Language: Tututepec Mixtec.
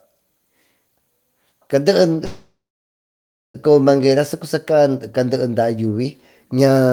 kanduu kan manquera, akaxakan kanduu yanduvii ña'a